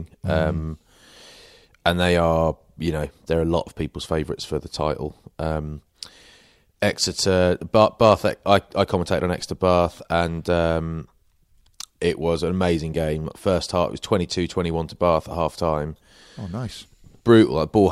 Mm. Um, and they are, you know, they're a lot of people's favourites for the title. Um, Exeter, Bath. Bath I, I commentated on Exeter Bath, and um, it was an amazing game. First half, it was 22-21 to Bath at half time. Oh, nice brutal. Like, ball